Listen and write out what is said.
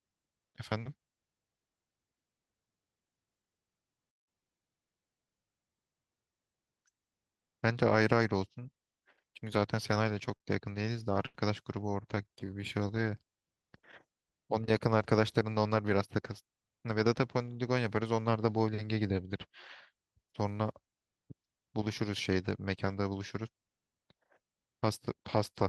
efendim. Bence ayrı ayrı olsun. Çünkü zaten Sena'yla çok da yakın değiliz de arkadaş grubu ortak gibi bir şey oluyor ya. Onun yakın arkadaşlarında onlar biraz takılsın. Hani Vedat'a poligon yaparız. Onlar da bowling'e gidebilir. Sonra buluşuruz şeyde. Mekanda buluşuruz. Pasta, pasta.